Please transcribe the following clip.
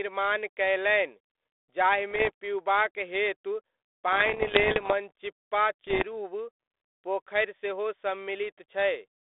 निर्माण कयलनि, जाहिमे पिउबाक हेतु पानि लेल मनचिप्पा चेरुवु पोखरि सेहो सम्मिलित छै।